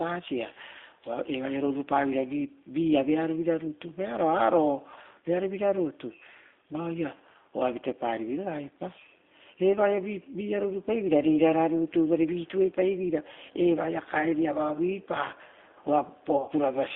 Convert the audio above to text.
vetepasia, uva evaia ronipaveira via veavovira vutu. Vaoia oa vateparivopa ragaipa uva veirara nitu vi tuepaivera evo koroia vipa kovo oa